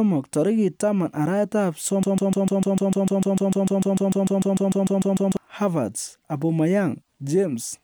somok tarigit 10/06/2020: Havertz, Aubameyang, James,